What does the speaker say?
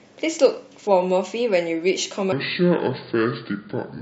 please look for Murphy when you reach Commercial Affairs Department